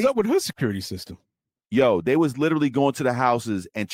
they, up with her security system? Yo, they was literally going to the houses and